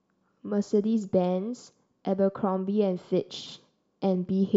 Mercedes Benz Abercrombie and Fitch and B